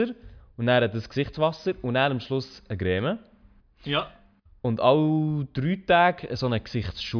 und dann das Gesichtswasser und dann am Schluss eine Creme. Ja. Und alle drei Tage so einen Gesichtsschaum,